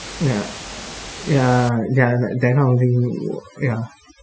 ya ya ya like that kind of thing w~ ya